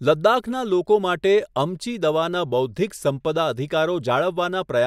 લદ્દાખના લોકો માટે અમ્ચી દવાના બૌદ્ધિક સંપદા અધિકારો જાળવવાના